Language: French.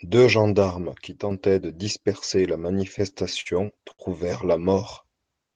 Deux gendarmes qui tentaient de disperser la manifestation trouvèrent la mort.